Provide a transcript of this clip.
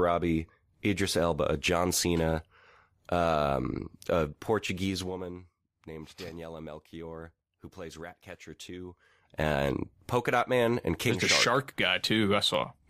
Robbie, Idris Elba, John Cena, um, a Portuguese woman named Daniela Melchior who plays Ratcatcher 2, and Polka Dot Man and King There's Shark. shark guy too. I saw.